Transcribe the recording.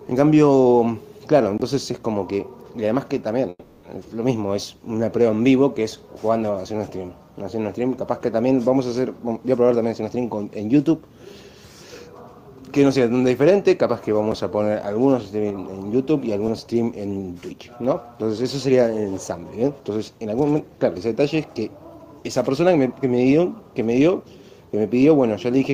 En cambio, claro, entonces es como que, y además que también, lo mismo, es una prueba en vivo que es jugando a hacer un stream. Hacer un stream, capaz que también vamos a hacer, voy a probar también hacer un stream en YouTube, que no sea tan diferente, capaz que vamos a poner algunos en YouTube y algunos stream en Twitch, ¿no? Entonces eso sería el ensamble, ¿bien? ¿eh? Entonces, en algún momento, claro, ese detalle es que esa persona que me, dio, que me dio, que me pidió, bueno, yo le dije